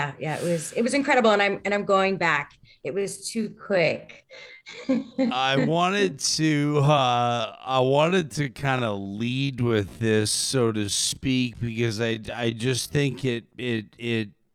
yeah. It was it was incredible, and I'm and I'm going back. It was too quick. I wanted to uh, I wanted to kind of lead with this, so to speak, because I, I just think it it it